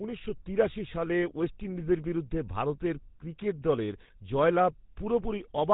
উনিশশো তিরাশি সালে ওয়েস্ট ইণ্ডিজের বিরুদ্ধে ভারতের ক্রিকেট দলের জয়লাভ পুরোপুরি অবাক